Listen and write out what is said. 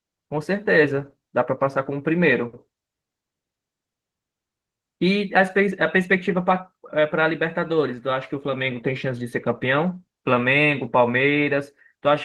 Com certeza, dá para passar como primeiro. E as pers- a perspectiva para a Libertadores? Tu acha que o Flamengo tem chance de ser campeão? Flamengo, Palmeiras. Tu acha